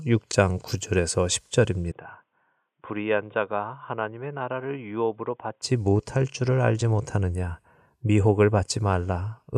6장 9절에서 10절입니다. 불의한 자가 하나님의 나라를 유업으로 받지 못할 줄을 알지 못하느냐 미혹을 받지 말라